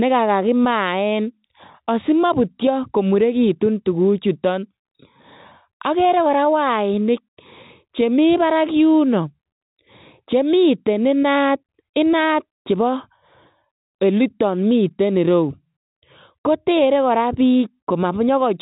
wayatnikakimaen asimabutyo komurekitun tugukuchuton agere koraa wainik chemii Barak yunoo Chemiten inat kotere bik komachor